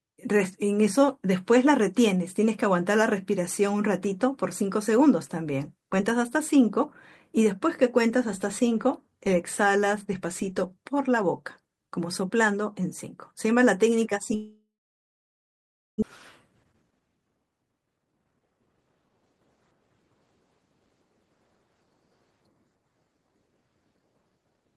res- en eso después la retienes, tienes que aguantar la respiración un ratito por 5 segundos también. Cuentas hasta 5 y después que cuentas hasta 5 exhalas despacito por la boca, como soplando en cinco Se llama la técnica cinco